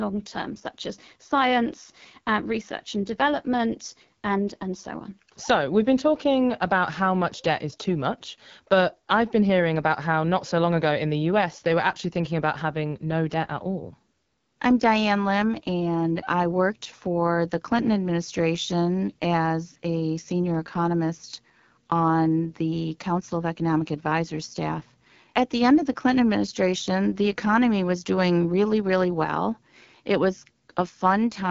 long term, such as science, uh, research and development, and, and so on. So, we've been talking about how much debt is too much, but I've been hearing about how not so long ago in the US, they were actually thinking about having no debt at all. I'm Diane Lim, and I worked for the Clinton administration as a senior economist on the Council of Economic Advisors staff. At the end of the Clinton administration, the economy was doing really, really well. It was a fun